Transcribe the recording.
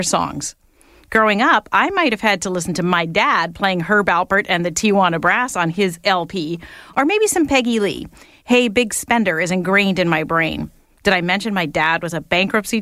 songs. Growing up, I might have had to listen to my dad playing Herb Alpert and the Tijuana Brass on his LP, or maybe some Peggy Lee. Hey, Big Spender is ingrained in my brain. Did I mention my dad was a bankruptcy